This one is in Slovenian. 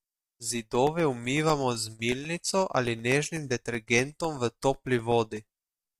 Zidove umivamo z milnico ali nežnim detergentom v topli vodi.